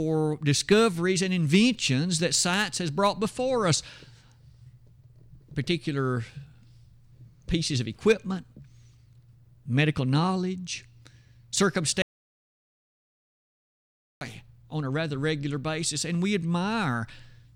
for discoveries and inventions that science has brought before us, particular pieces of equipment medical knowledge, circumstances enjoy on a rather regular basis, and we admire